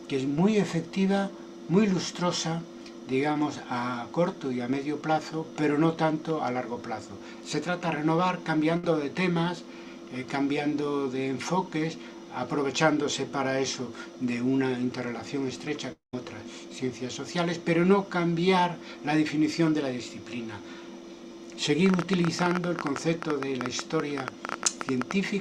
que es muy efectiva, muy lustrosa, digamos, a corto y a medio plazo, pero no tanto a largo plazo. Se trata de renovar cambiando de temas, eh, cambiando de enfoques, aprovechándose para eso de una interrelación estrecha otras ciencias sociales, pero no cambiar la definición de la disciplina. Seguir utilizando el concepto de la historia científica